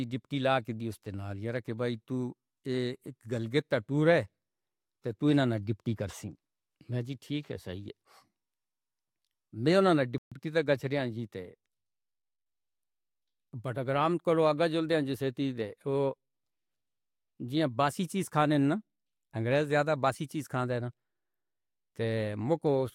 ڈپٹی لا کے دے اُس تے ناری یار کی بھائی تو اک گلگِت ٹٹور ہے تو نہ نہ ڈپٹی کر سِنگھ میں جی ٹھیک ہے، صحیح ہے میں نہ ڈپٹی گچڑیاں جیتے۔ جی ہاں، باسی چیز کھانے ہے نہ انگریز سے زیادہ باسی چیز کھانے ہے نہ؟